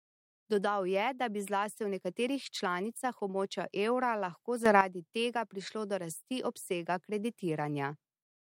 Dodal je, da bi zlasti v nekaterih članicah območja evra lahko zaradi tega prišlo do rasti obsega kreditiranja.